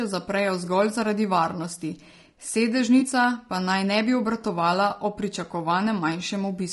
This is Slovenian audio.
zaprejo zgolj zaradi varnosti, sedežnica pa naj ne bi obratovala ob pričakovanem manjšem